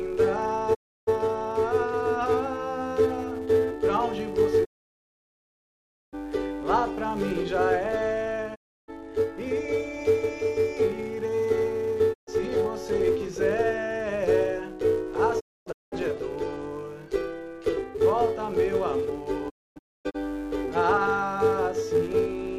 Pra onde você lá pra mim já é. Irei se você quiser. A saudade é dor, volta meu amor assim